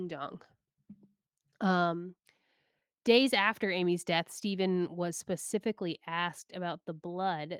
dong. Um, Days after Amy's death, Stephen was specifically asked about the blood